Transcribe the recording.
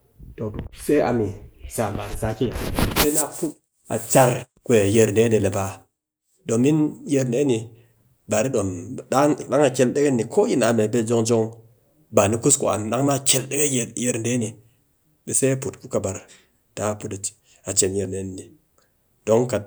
too be sai a miyi, sam baa di ya sake an di muw, sai na put a char yer dee ni le baa dpmin yee dee ni ba di dom, dang a kel deke ni, ko yi a mee pe jong jong, ba ni kus ku an muw, dang na kel deke yer dee ni, ɓe sai a put kɨbar taa put a chen yer dee ni don kat